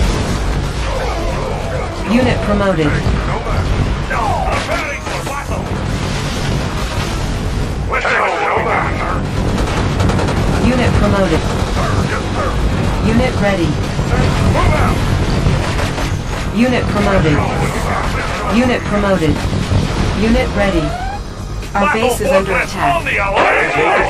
Unit promoted. Unit promoted. Unit ready. Unit promoted. Unit promoted. Unit ready. Our base is under attack.